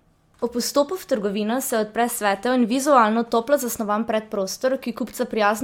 Ob vstopu v trgovino se odpre svetel in vizualno toplo zasnovan predprostor, ki kupca prijazno